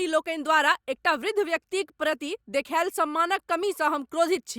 लोकनि द्वारा एकटा वृद्ध व्यक्तिक प्रति देखायल सम्मानक कमीसँ हम क्रोधित छी।